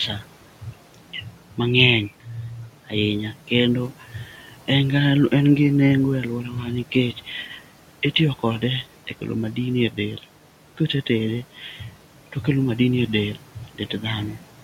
mang'eny ahinya kendo en kata en gi nengo e aluorawa nikech itiyo kode e kelo madini e del. Kisetede to okelo madini edel, dend dhano.